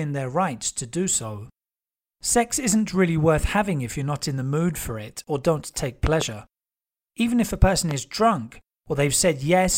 their rights to do so. Sex isn't really worth having if you're not in the mood for it or don't take pleasure. Even if a person is drunk, or they've said yes